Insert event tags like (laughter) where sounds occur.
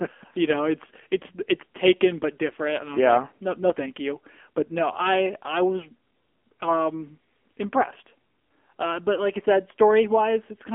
(laughs) you know, it's it's it's taken but different. And I was yeah. like, no, no, thank you. But no, I I was um impressed. Uh, but like I said, story wise, it's kind